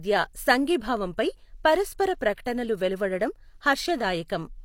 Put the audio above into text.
మధ్య సంఘీభావంపై పరస్పర ప్రకటనలు వెలువడడం హర్షదాయకం.